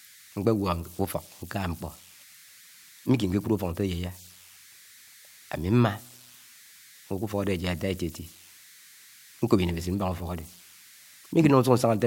nḱṕe, nǵẃọ ḱe úfọk nká mḱṕo, nḱém̱e iḱiḱud úfọk ṉt́é ajoiya Ám̱í mma ṉẃo ké úfok Ade ajaya áṯa éti eti nkóp ínẹmechit m̱b́áha ụfók Áde̱ mekeme l̄ṉun sé ṉsah́a ntele